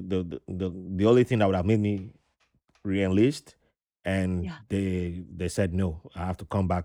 the the the the only thing that would have made me re-enlist. And Yeah. they they said no, I have to come back